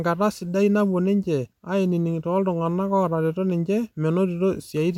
enkata e siadi naapuo ninje aaningie toltungani otareto ninje menoto isiatin